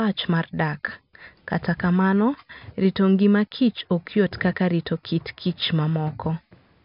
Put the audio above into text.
mar dak, kata kamano, rito ngima kich ok yot kaka rito kit kich mamoko.